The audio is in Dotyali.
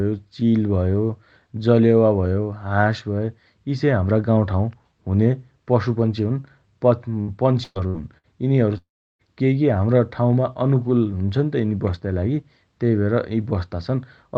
चिल भयो, जलेवा भयो, हाँस भयो । यी चाइ हम्रा गाउँठाउँ हुने पशुपंक्षि हुन् । पत् पंक्षिहरु हुन् । यीनिहरु केइकी हम्रा ठाउँमा अनुकुल हुन्छन् त यीनि बस्ताइ लागि तेइ भएर यी बस्ता छन् ।